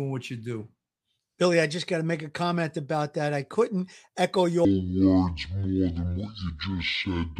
what you do. Billy, I just got to make a comment about that. I couldn't echo your words more than what you just said.